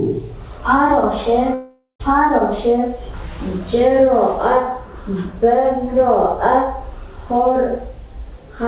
عراشه فراشه جراعت براعت